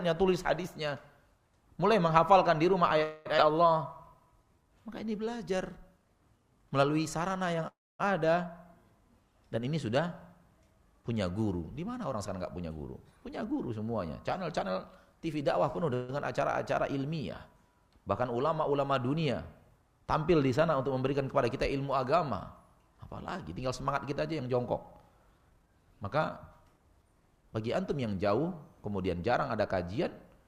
tulis hadisnya. Mulai menghafalkan di rumah ayat-ayat Allah. Maka ini belajar melalui sarana yang ada dan ini sudah punya guru. Di mana orang sekarang nggak punya guru? Punya guru semuanya. Channel-channel TV dakwah penuh dengan acara-acara ilmiah. Bahkan ulama-ulama dunia tampil di sana untuk memberikan kepada kita ilmu agama. Apalagi tinggal semangat kita aja yang jongkok. Maka bagi antum yang jauh, kemudian jarang ada kajian,